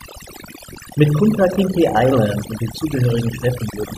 Mit Kunta Kinteh Island und zugehörige Stätten wurden